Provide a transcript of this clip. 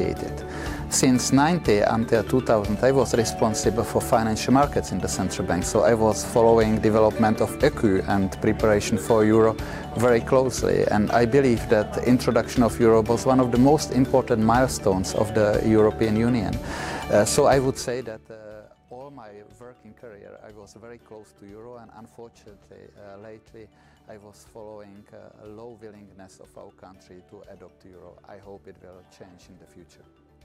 Since 90 until 2000, I was responsible for financial markets in the central bank, so I was following development of ECU and preparation for euro very closely. And I believe that the introduction of euro was one of the most important milestones of the European Union. Uh, so I would say that uh, all my working career I was very close to euro and unfortunately uh, lately I was following uh, a low willingness of our country to adopt euro. I hope it will change in the future.